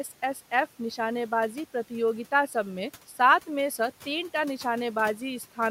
ISSF निशानेबाजी प्रतियोगिता सबमे, सात मे सँ तीन टा निशानेबाजी स्थानक